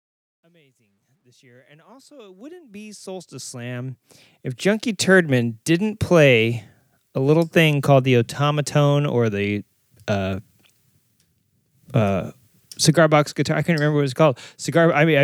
amazing this year. And also, it wouldn't be Solstice Slam if Junkie Turdman didn't play a little thing called the automaton or the uh, uh, cigar box guitar. I can't remember what it's called. Cigar. I mean, I